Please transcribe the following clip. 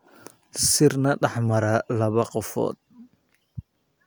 Sir na dhexmara laba qofood.